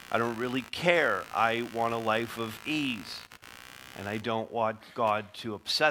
I don't really care. I want a life of ease, and I don't want God to upset